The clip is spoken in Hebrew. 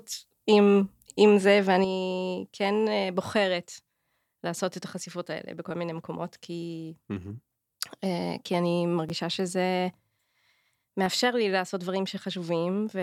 עם, עם זה ואני כן uh, בוחרת לעשות את החשיפות האלה בכל מיני מקומות כי, mm-hmm. uh, כי אני מרגישה שזה מאפשר לי לעשות דברים שחשובים